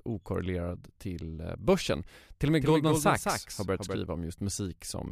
okorrelerad till börsen. Till och med Goldman Sachs har börjat skriva om just musik som